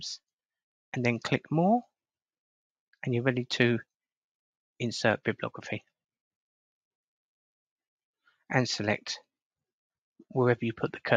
and then click more and you're ready to insert bibliography and select wherever you put the